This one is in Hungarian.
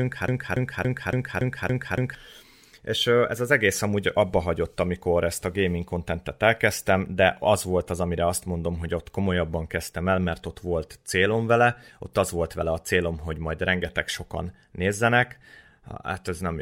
és ez az egész amúgy abba hagyott, amikor ezt a gaming contentet elkezdtem, de az volt az, amire azt mondom, hogy ott komolyabban kezdtem el, mert ott volt célom vele, ott az volt vele a célom, hogy majd rengeteg sokan nézzenek, hát ez nem